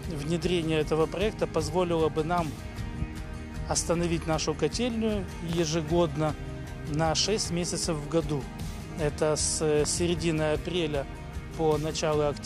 внедрення цього проєкту дозволило б нам остановить нашу котельную ежегодно на 6 месяцев в году. Это с э, середины апреля по начало